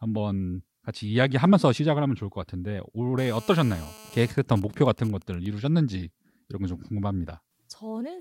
한번 같이 이야기하면서 시작을 하면 좋을 것 같은데 올해 어떠셨나요? 계획했던 목표 같은 것들 을 이루셨는지 이런 건좀 궁금합니다. 저는